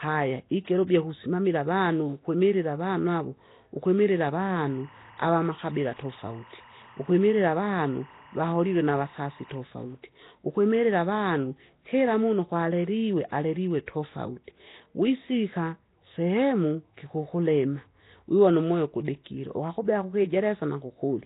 Haya ikera ubie kusimamila avanu, kwimilila avanu avo, ukwimilila avanu avamabila tofauti, ukwimilila avanu vaholilwe navasasi tofauti, ukwimilila avanu kira munu ukwaleliwe, aleliwe tofauti. Wisika sehemu kikukulema, wiwona umoyo kudekile uwakubea kukijelesa nakukuli.